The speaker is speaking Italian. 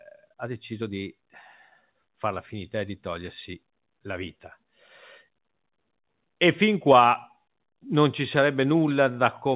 ha deciso di farla finita e di togliersi la vita. E fin qua non ci sarebbe nulla da